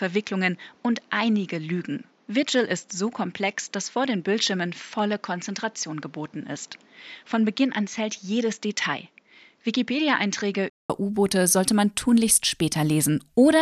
NATO-Verwicklungen und einige Lügen Vigil ist so komplex, dass vor den Bildschirmen volle Konzentration geboten ist. Von Beginn an zählt jedes Detail. Wikipedia-Einträge über U-Boote sollte man tunlichst später lesen oder